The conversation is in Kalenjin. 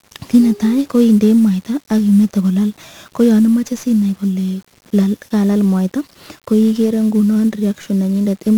kit netai koindei mwaita akimete kolal